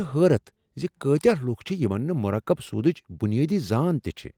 حٲرتھ زِ کٲتیاہ لوٗکھ چھ یمن نہٕ مرکب سودچ بنیٲدی زان تہِ چھےٚ۔